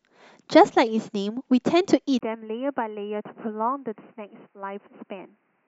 just like its name we tend to eat them layer by layer to prolong the snack's lifespan